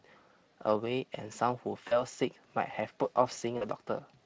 away and some who fell sick might have put off seeing doctor